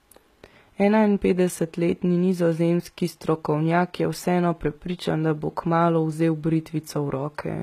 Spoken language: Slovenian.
Enainpetdesetletni nizozemski strokovnjak je vseeno prepričan, da bo kmalu vzel britvico v roke.